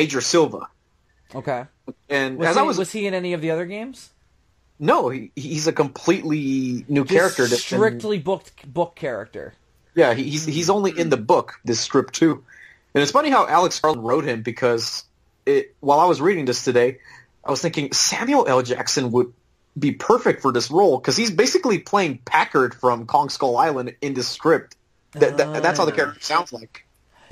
Major Silva. Okay. And was as he, I was, was he in any of the other games? No, he, he's a completely new Just character. Strictly been, booked book character. Yeah, he's he's mm-hmm. only in the book, the script too. And it's funny how Alex Garland wrote him because it, while I was reading this today, I was thinking Samuel L. Jackson would be perfect for this role because he's basically playing Packard from Kong Skull Island in this script. That, that, that's how the ah. character sounds like.